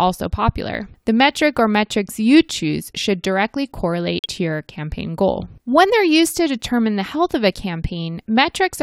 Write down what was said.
also popular. The metric or metrics you choose should directly correlate to your campaign goal. When they're used to determine the health of a campaign, metrics